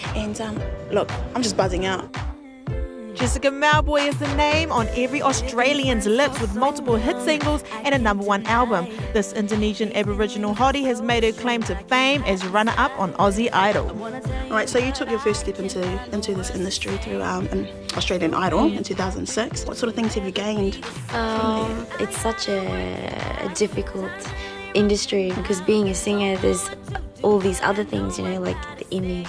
And um, look, I'm just buzzing out. Jessica Mauboy is the name on every Australian's lips with multiple hit singles and a number one album. This Indonesian Aboriginal hottie has made her claim to fame as runner up on Aussie Idol. All right, so you took your first step into, into this industry through um, an Australian Idol in 2006. What sort of things have you gained? Um, it's such a difficult industry because being a singer, there's all these other things, you know, like the image,